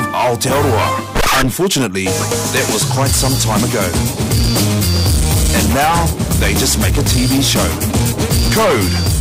Aotearoa. Unfortunately, that was quite some time ago. And now, they just make a TV show. Code,